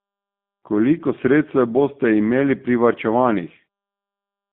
Koliko sredstev boste imeli privarčevanih?